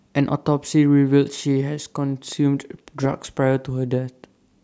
an autopsy revealed she has consumed drugs prior to her death